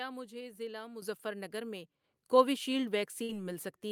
کیا مجھے ضلع مظفر نگر میں کووِشیلڈ ویکسین مل سکتی